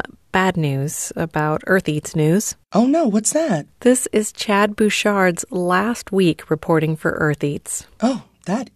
bad news about Earth Eats News. Oh no, what's that? This is Chad Bouchard's last week reporting for Earth Eats. Oh, that